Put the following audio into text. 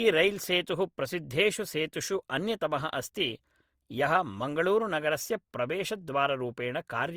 नेत्रवतीरैल्सेतुः प्रसिद्धेषु सेतुषु अन्यतमः अस्ति यः मङ्गळूरुनगरस्य प्रवेशद्वाररूपेण कार्यं